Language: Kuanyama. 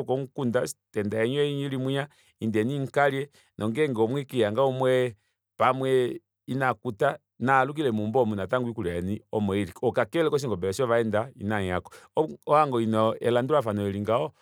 vokomukunda otenda yeni oyeyinya ili mwinya indeni mukalye nongenge omwekiihanga pamwe umwe inakuta naalukile meumbo omu natango oikulya yeni omo ili kakele koshingobele shovaenda inamuyako ohango ina elandulafano lili ngaho